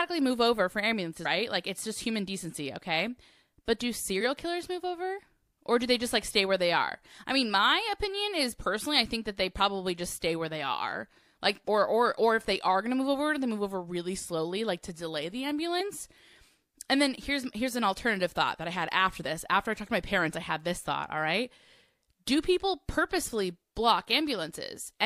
move over for ambulances, right? Like it's just human decency, okay? But do serial killers move over? Or do they just like stay where they are? I mean, my opinion is personally, I think that they probably just stay where they are like or or or if they are going to move over they move over really slowly like to delay the ambulance and then here's here's an alternative thought that I had after this. After I talked to my parents, I had this thought, all right? Do people purposefully block ambulances